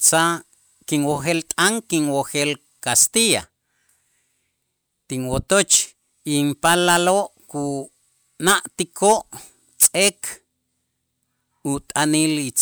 Itza' kinwojel t'an, kinwojel kastiya kinwotoch inpaalaloo' kuna'tikoo' tz'eek ut'anil